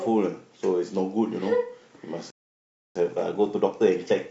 painful ah so it's no good you know you must have uh go to doctor and check